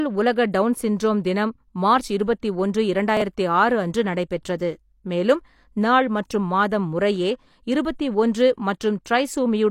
உலக Down syndrome தினம் March இருபத்தி ஒன்று, இரண்டாயிரத்து ஆறு அன்று நடைபெற்றது, மேலும் நாள் மற்றும் மாதம் முறையே இருபத்தி ஒன்று மற்றும் ட்ரைசோமியுடன்